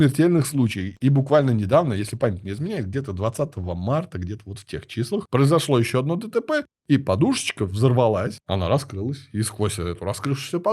смертельных случая. И буквально недавно, если память не изменяет, где-то 20 марта, где-то вот в тех числах, произошло еще одно ДТП, и подушечка взорвалась, она раскрылась, и сквозь эту раскрывшуюся